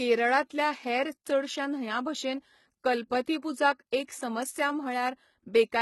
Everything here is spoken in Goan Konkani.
केरळांतल्या हेर चडशा न्हंयांभशेन कल्पथीपुझाक एक समस्या म्हळ्यार